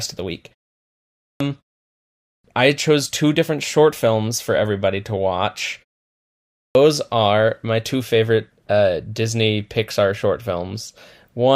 of the week. I chose two different short films for everybody to watch, those are my two favorite uh, Disney Pixar short films. One